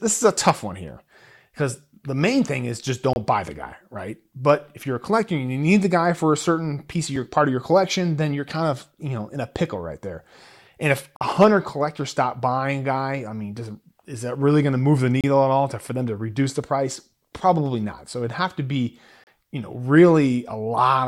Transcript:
this is a tough one here because the main thing is just don't buy the guy, right? But if you're a collector and you need the guy for a certain piece of your part of your collection, then you're kind of you know in a pickle right there. And if a hundred collectors stop buying guy, I mean, does is that really going to move the needle at all to, for them to reduce the price? Probably not. So it'd have to be, you know, really a lot